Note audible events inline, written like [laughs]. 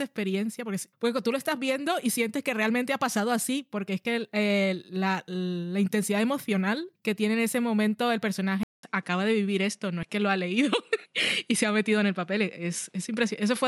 experiencia, porque, porque tú lo estás viendo y sientes que realmente ha pasado así, porque es que la, la intensidad emocional que tiene en ese momento el personaje es acaba de vivir esto, no es que lo ha leído [laughs] y se ha metido en el papeles. Es, impresionante. Eso fue